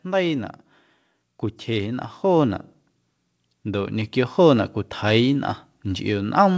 teijndeiinaꞌ cwityje nnꞌaⁿ joonaꞌ ndoꞌ ñequioo joonaꞌ cwitjeiiꞌ nnꞌaⁿ nchꞌio nꞌoom